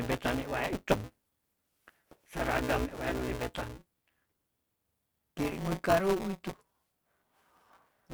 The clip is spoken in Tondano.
lelebetan wae iteng seragam ne weleale lebetan, keri moi karou uitu,